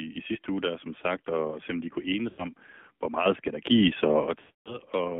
i sidste uge der, som sagt, at se om de kunne enes om, hvor meget skal der gives og, og hvad, og